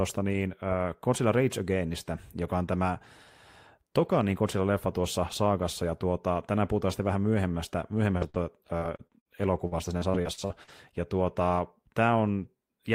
tuosta niin öö, Kotsilla Rage Againista, joka on tämä toka niin Godzilla-leffa tuossa saakassa, ja tuota, tänään puhutaan sitten vähän myöhemmästä, myöhemmästä to, ö, elokuvasta siinä sarjassa, ja tuota, tämä on